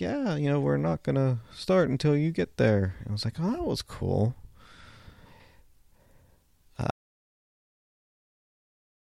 yeah, you know, we're not gonna start until you get there. And I was like, oh, that was cool. Uh, that